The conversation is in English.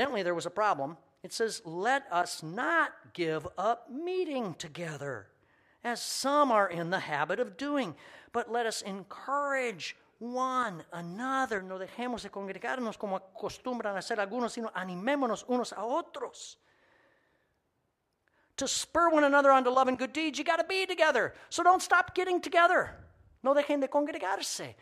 evidently there was a problem. It says, Let us not give up meeting together, as some are in the habit of doing, but let us encourage one another. No dejemos de congregarnos como acostumbran hacer algunos, sino animémonos unos a otros. To spur one another on to love and good deeds, you got to be together. So don't stop getting together. No dejen de congregarse.